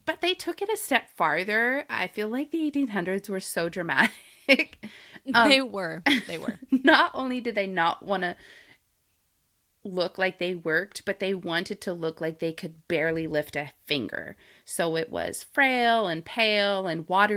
but they took it a step farther. I feel like the 1800s were so dramatic. um, they were. They were. Not only did they not want to look like they worked, but they wanted to look like they could barely lift a finger. So it was frail and pale and watery